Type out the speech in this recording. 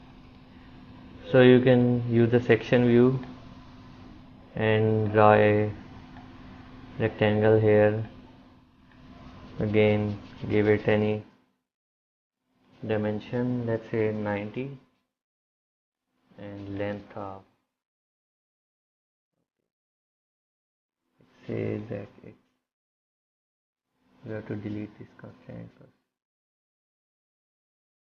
so you can use the section view and draw a rectangle here again give it any dimension let's say 90 and length of say that x we have to delete this constraint first